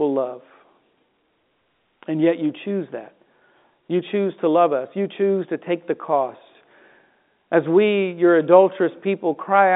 love. And yet you choose that. You choose to love us. You choose to take the cost. As we, your adulterous people, cry